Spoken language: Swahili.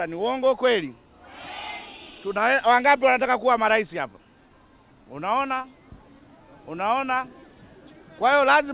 Uongo kweli? Tuna wangapi wanataka kuwa marais hapa? Unaona, unaona. Kwa hiyo lazima